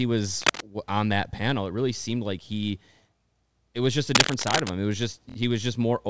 he was on that panel, it really seemed like he, it was just a different side of him. It was just, he was just more